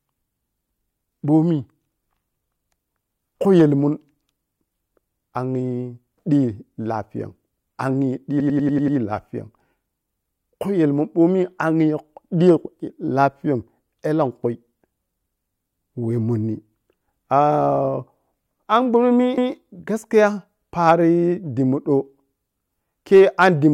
Ɓomi khu yelmun angyi ƌii lafiya’m angyi ƌii lafiya’m a khu yel mu ɓomi anggi dii lafiya’m ellonkui web monni a’m bgununyi gaskiya pari dimmo do kei a’n